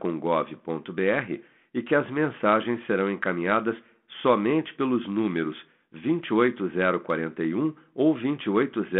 com gov.br e que as mensagens serão encaminhadas somente pelos números 28041 ou